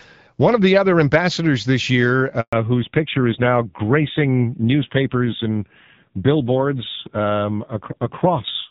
One of the other ambassadors this year, uh, whose picture is now gracing newspapers and billboards um, ac- across